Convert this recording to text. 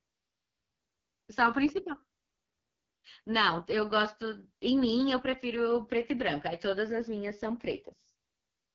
Só o principal. Não, eu gosto. Em mim, eu prefiro o preto e branco. Aí todas as minhas são pretas.